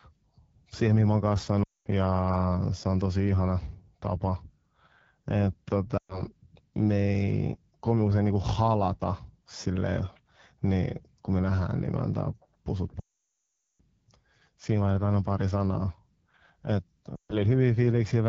siihen, mihin mä oon kasvanut ja se on tosi ihana tapa. Et, tota, me ei kovin usein niinku halata silleen, niin kun me nähdään, niin me antaa pusut siinä vaihdetaan aina pari sanaa et välillä hyviä fiiliksiä,